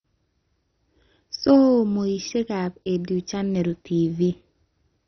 Somoishekab Educhannel TV